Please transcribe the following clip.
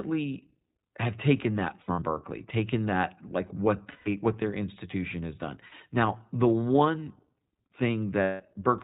definitely have taken that from Berklee, taken that like what they what their institution has done. Now, the one thing that